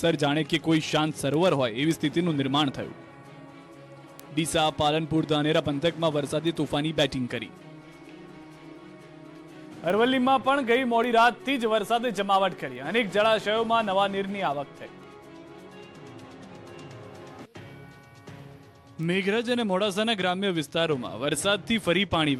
જાણે કે કોઈ શાંત સરોવર હોય એવી સ્થિતિનું નિર્માણ થયું ડીસા પાલનપુર ધાનેરા પંથકમાં વરસાદી તોફાની બેટિંગ કરી અરવલ્લીમાં પણ ગઈ મોડી રાતથી જ વરસાદે જમાવટ કરી અનેક જળાશયોમાં નવા નીરની આવક થઈ મેઘરજ અને મોડાસાના ગ્રામ્ય વિસ્તારોમાં વરસાદથી ફરી પાણી